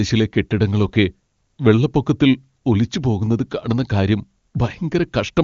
പ്രദേശിലെ കെട്ടിടങ്ങളൊക്കെ വെള്ളപ്പൊക്കത്തിൽ ഒലിച്ചുപോകുന്നത് കാണുന്ന കാര്യം ഭയങ്കര കഷ്ടമാണ്.